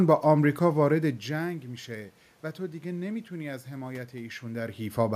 با آمریکا وارد جنگ میشه و تو دیگه نمیتونی از حمایت ایشون در حیفا